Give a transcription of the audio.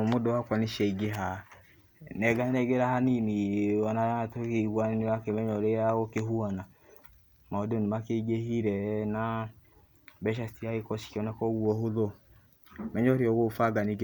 mũndũ wakwa nĩciaingĩha, nenganengera hanini ona tũkĩiguane nĩũramenya ũrĩa gũkĩhuana, maũndũ nĩmakĩingĩhire, naa, mbeca citiragĩkorũo cigĩkĩoneka ũguo na ũhũthũ. Menya ũrĩa ũgũbanga ningĩ